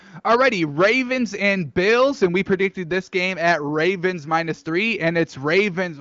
Alrighty, Ravens and Bills, and we predicted this game at Ravens minus three, and it's Ravens.